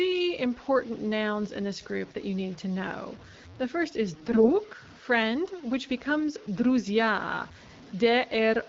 three important nouns in this group that you need to know. The first is druk, friend, which becomes друзья,